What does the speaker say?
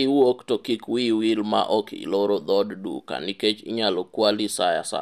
iwuok to kik wiyi wil ma ok iloro dhod duka nikech inyalo kwali sa